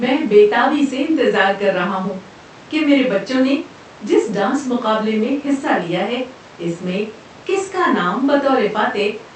میں بے تابی سے انتظار کر رہا ہوں کہ میرے بچوں نے جس ڈانس مقابلے میں حصہ لیا ہے اس میں کس کا نام بطور فاتح